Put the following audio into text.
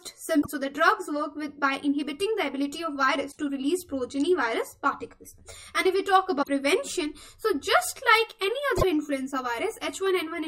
symptom. So the drugs work with by inhibiting the ability of virus to release progeny virus particles. And if we talk about prevention, so just like any other influenza virus, H1N1